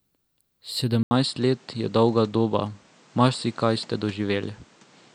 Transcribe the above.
Sedemnajst let je dolga doba, marsikaj ste doživeli.